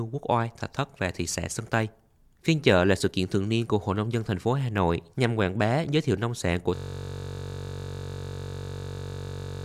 Quốc Oai, Thạch Thất và thị xã Sơn Tây. Phiên chợ là sự kiện thường niên của Hội Nông dân thành phố Hà Nội nhằm quảng bá, giới thiệu nông sản của